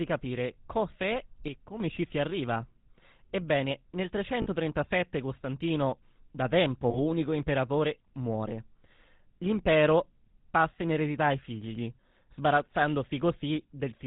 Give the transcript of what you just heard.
capire cos'è e come ci si arriva. Ebbene, nel 337 Costantino, da tempo unico imperatore, muore. L'impero passa in eredità ai figli, sbarazzandosi così del